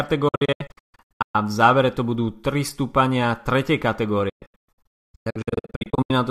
kategórie a v závere to budú tri stúpania tretej kategórie. Takže pripomína